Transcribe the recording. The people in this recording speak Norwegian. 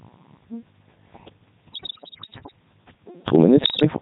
To minutter, ja, det gikk